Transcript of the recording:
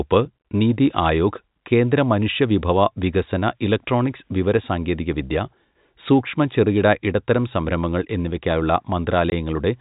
നീതി ആയോഗ്, കേന്ദ്ര മനുഷ്യവിഭവ വികസന ഇലക്ട്രോണിക്സ് വിവരസാങ്കേതികവിദ്യ സൂക്ഷ്മ ചെറുകിട ഇടത്തരം സംരംഭങ്ങൾ എന്നിവയ്ക്കായുള്ള മന്ത്രാലയങ്ങളുടെ